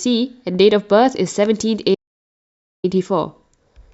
C and date of birth is seventeenth eighty four